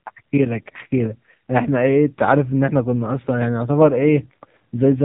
أحكي لك أحكي لك إحنا إيه أنت عارف إن إحنا كنا أصلا يعني يعتبر إيه زي